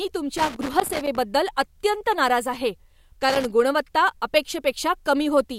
तुमच्या गृहसेवेबद्दल अत्यंत नाराज आहे, कारण गुणवत्ता अपेक्षेपेक्षा कमी होती.